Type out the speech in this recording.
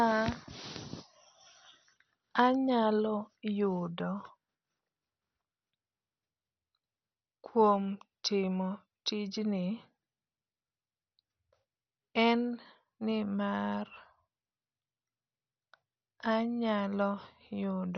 anyalo yudo kuom timo tijni en nimar anyalo yudo